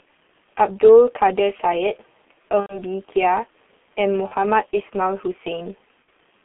Abdul Kadir Syed Ng Bee Kia and Mohamed Ismail Hussain